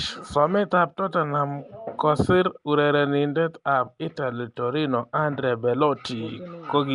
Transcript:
Somet ab Tottenham kosir urerenindet ab Italy Torino Andrea Beloti